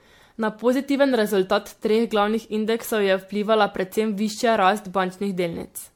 Na pozitiven rezultat treh glavnih indeksov je vplivala predvsem višja rast bančnih delnic.